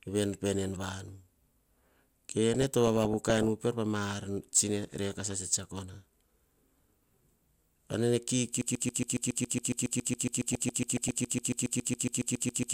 vene pene. Kene top vavakukain u pior pama ar ne tsunan tseksakona. Pane kikiu